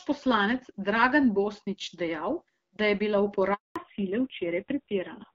poslanec Dragan Bosnič dejal, da je bila uporaba sile včeraj pretirana.